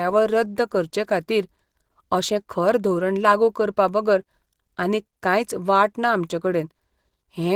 रद्द करचेखातीर अशें खर धोरण लागू करपा बगर आनीक कांयच वाट ना आमचेकडेन, हें